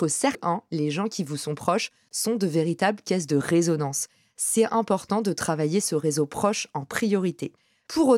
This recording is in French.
cercle 1, les gens qui vous sont proches, sont de véritables caisses de résonance. C'est important de travailler ce réseau proche en priorité. Pour